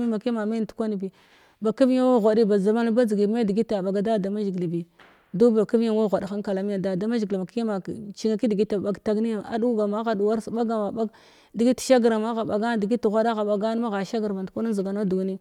ma kiya ma me nakwan bi ba kemyam waghuadiba zaman badzgi me degita a ɓaga da da mazhigil bi du ba kəmyam wa ghauɗ hankala miyam da da mazhigil makiya ma kicina kədegit bag-tag a ɗuga ma agha duwars ma gha ɓagan degit ghuaɗa band kwan njdigana duni